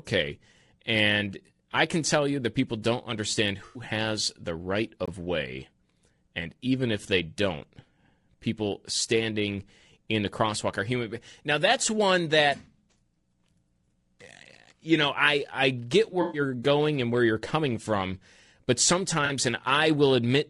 Okay. And I can tell you that people don't understand who has the right of way. And even if they don't, people standing in the crosswalk are human. now, that's one that you know, I, I get where you're going and where you're coming from. But sometimes, and I will admit